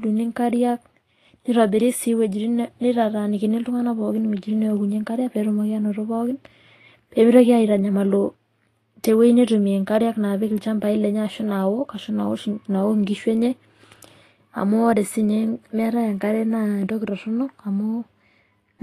edunguni inkariaki nitobiri sii iwejitin nitaataniki iltung'ana iwejitin pookin neokunye nkariak peetumoki anoto pookin pemitoki aitangamalu teneweji netum inkariak napik ilchambai lenye ashu naok ashu naok inkishu enye amu ore sii ninye meetae enkare naa entoki toronok amu meeta